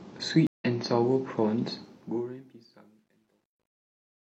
Sweet and Sour Prawns Goreng Pisang and Tau Suan